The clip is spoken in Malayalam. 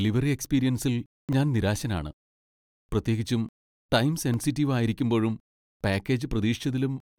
ഡെലിവറി എക്സ്പീരിയൻസിൽ ഞാൻ നിരാശനാണ്, പ്രത്യേകിച്ചും ടൈം സെൻസിറ്റീവ് ആയിരിക്കുമ്പോഴും പാക്കേജ് പ്രതീക്ഷിച്ചതിലും